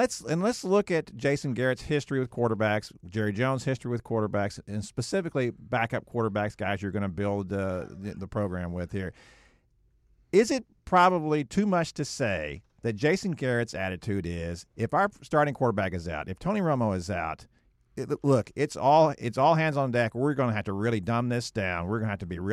let's and let's look at Jason Garrett's history with quarterbacks, Jerry Jones' history with quarterbacks, and specifically backup quarterbacks, guys you're going to build uh, the, the program with here. Is it probably too much to say that Jason Garrett's attitude is if our starting quarterback is out, if Tony Romo is out, it, look, it's all it's all hands on deck. We're going to have to really dumb this down. We're going to have to be really